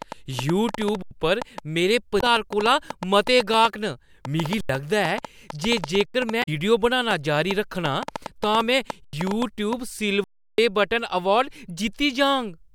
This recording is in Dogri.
यूट्‌यूब उप्पर मेरे ज्हार कोला मते गाह्क न। मिगी लगदा ऐ जे जेकर में वीडियो बनाना जारी रक्खना तां मैं "YouTube silver play button" award जित्ती जाङ।